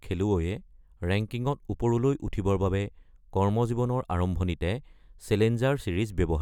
খেলুৱৈয়ে ৰেংকিঙত ওপৰলৈ উঠিবৰ বাবে কৰ্মজীৱনৰ আৰম্ভণিতে চেলেঞ্জাৰ ছিৰিজ ব্যৱহাৰ